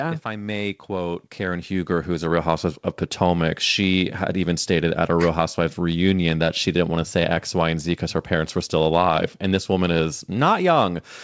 yeah. if I may quote Karen Huger, who's a Real Housewife of Potomac, she had even stated at a Real Housewife reunion that she didn't want to say X, Y, and Z because her parents were still alive, and this woman is not young.